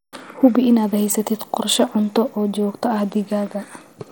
Hubi inaad haysatid qorshe cunto oo joogto ah digaagga.